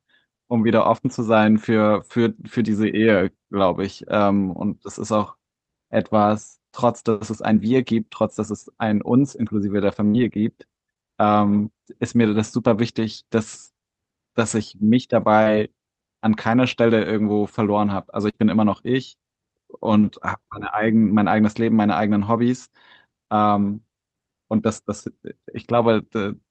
um wieder offen zu sein für, für, für diese Ehe, glaube ich. Ähm, und das ist auch etwas, trotz dass es ein Wir gibt, trotz dass es ein Uns inklusive der Familie gibt, ähm, ist mir das super wichtig, dass dass ich mich dabei an keiner Stelle irgendwo verloren habe. Also ich bin immer noch ich und habe meine eigen, mein eigenes Leben, meine eigenen Hobbys. Ähm, und das, das, ich glaube, d-